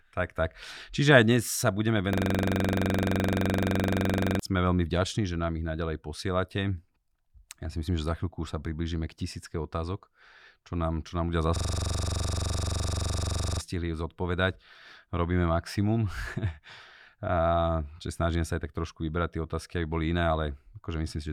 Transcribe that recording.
Tak, tak. Čiže aj dnes sa budeme venovať sme veľmi vďační, že nám ich naďalej posielate. Ja si myslím, že za chvíľku sa približíme k tisícke otázok, čo nám, čo nám ľudia zaslali. nestihli zodpovedať. Robíme maximum. A, čiže snažím sa aj tak trošku vybrať tie otázky, aby boli iné, ale akože myslím si,